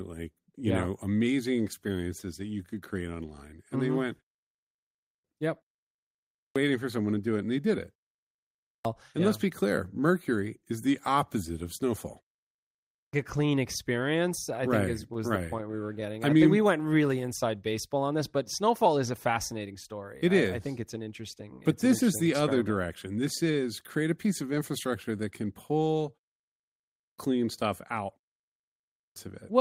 like, you yeah. know, amazing experiences that you could create online. And mm-hmm. they went, Yep. waiting for someone to do it and they did it. well. And yeah. let's be clear Mercury is the opposite of Snowfall. a clean experience, I right, think is, was right. the point we were getting. I, I mean, we went really inside baseball on this, but Snowfall is a fascinating story. It I, is. I, think it's an interesting. But this interesting is the experiment. other direction. This is create a piece of infrastructure that can pull the clean stuff out sense of it. Well,